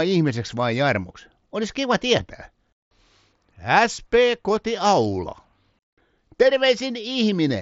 ihmiseksi vai Jarmuksi? Olisi kiva tietää. SP Kotiaula. Terveisin ihminen.